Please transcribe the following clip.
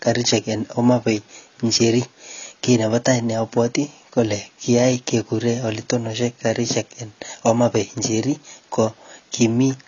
karisiek en Homabay Njeri. Kiy nebo tai ne abwoti kole kiyai kekure ole tononshe karisiek en Homabay Njeri ko kimi